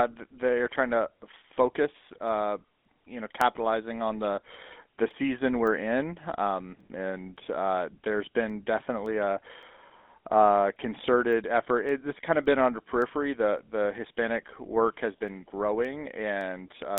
they're trying to focus, uh, you know, capitalizing on the the season we're in, um, and uh, there's been definitely a uh, concerted effort. It, this kind of been under periphery. The the Hispanic work has been growing, and uh,